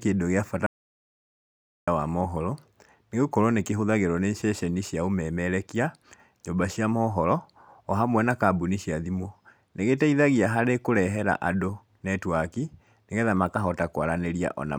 kĩndũ gĩa bata wa mohoro, nĩ gũkorwo nĩ kĩhũthagĩrwo nĩ ceceni cia ũmemerekia, nyũmba cia mohoro, o hamwe na kambuni cia thimũ. Nĩ gĩteithagia harĩ kurehera andũ netiwaki, nĩgetha makahota kwaranĩria ona